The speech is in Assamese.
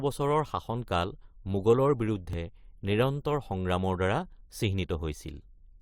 বছৰৰ শাসনকাল মোগলৰ বিৰুদ্ধে নিৰন্তৰ সংগ্ৰামৰ দ্বাৰা চিহ্নিত হৈছিল।